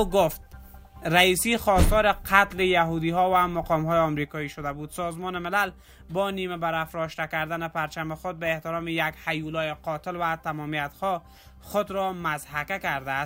گفت رئیسی خواستار قتل یهودی ها و هم مقام های آمریکایی شده بود سازمان ملل با نیمه برافراشته کردن پرچم خود به احترام یک حیولای قاتل و تمامیت خود را مزحکه کرده